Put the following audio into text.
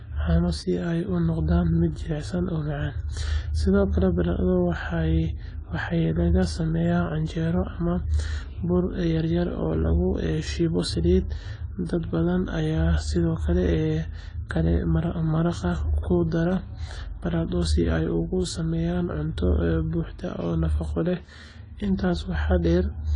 caano si ay u noqoto mid jilicsan oo macaan. Sidoo kale, baradhada waxaa laga sameeyaa canjeero ama buuro yar yar oo lagu shiilo saliid. Dad badan ayaa sidoo kale maraqa ku dara baradhada si ay ugu sameeyaan cunto buuxda oo nafaqo leh. Intaas waxaa dheer,